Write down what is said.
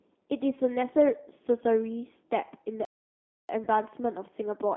it is a step in the advancement of Singapore